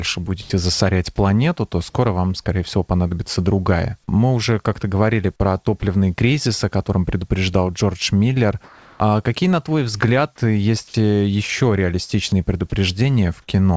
дальше будете засорять планету, то скоро вам, скорее всего, понадобится другая. Мы уже как-то говорили про топливный кризис, о котором предупреждал Джордж Миллер, а какие, на твой взгляд, есть э, еще реалистичные предупреждения в кино?